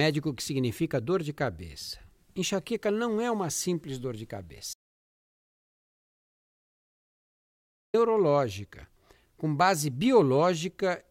médico que significa dor de cabeça. Enxaqueca não é uma simples dor de cabeça. neurológica, com base biológica